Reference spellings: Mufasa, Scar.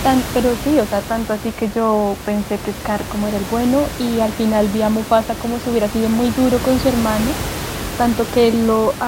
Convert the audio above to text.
Tan, pero sí, o sea, tanto así que yo pensé que Scar como era el bueno y al final vi a Mufasa como si hubiera sido muy duro con su hermano tanto que él lo